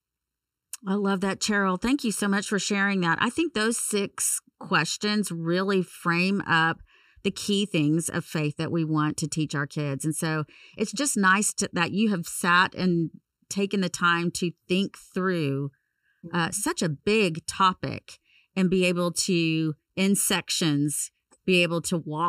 I love that, Cheryl. Thank you so much for sharing that. I think those six questions really frame up the key things of faith that we want to teach our kids. And so it's just nice to, that you have sat and taken the time to think through uh, mm-hmm. such a big topic and be able to, in sections, be able to walk